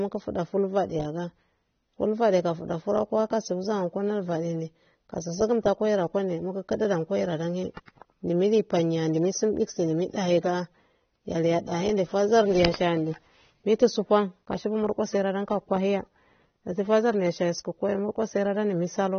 fudaful fadeyaa ful fade gafuda furro kuw kasu zaga kanenye fadene kasugu kwaira konne mugkududan koira danne nimili fanya miksin isini mikdahel ga yalmadahen fazarde sha hende mitu sufa kabu murku sera dasi bazar bislo